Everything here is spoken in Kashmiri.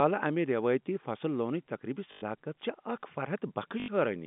کالہ امہ روایتی فصل لونن تقریبچ صداقت چھےٚ اکھ فرحت بخش حیرٲنی۔